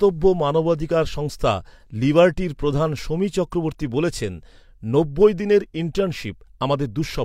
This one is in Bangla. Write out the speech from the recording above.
দাতব্য মানবাধিকার সংস্থা লিবার্টির প্রধান শমী চক্রবর্তী বলেছেন, "নব্বই দিনের ইণ্টার্নশিপ, আমাদের দুঃস্বপ্ন।